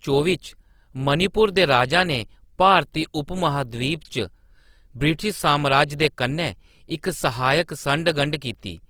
चौबी च, मणिपुर दे राजा ने भारती उपमहाद्वीप च ब्रिटिश सामराज दे कन्नै इक सहायक संढ-गंढ कीती,